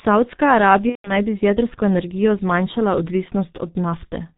Savdska Arabija naj bi z jedrsko energijo zmanjšala odvisnost od nafte.